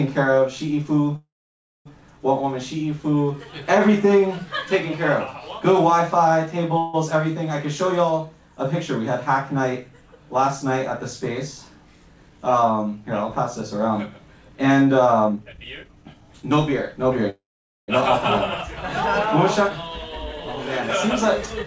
care of. Shi'ifu, what woman shi'ifu, everything taken care of. Good Wi-Fi, tables, everything. I could show y'all a picture. We had hack night last night at the space. Um, here, I'll pass this around. And um, no beer, no beer, no alcohol. oh man, it seems like.